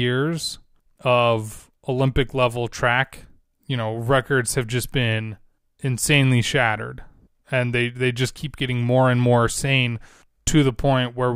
years of Olympic level track, you know, records have just been insanely shattered. And they, they just keep getting more and more sane to the point where